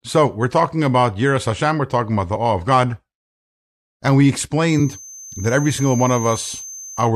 So, we're talking about Yiras Hashem, we're talking about the awe of God, and we explained that every single one of us, our